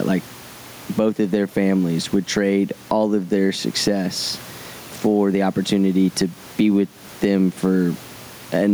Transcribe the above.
like both of their families would trade all of their success for the opportunity to be with them for an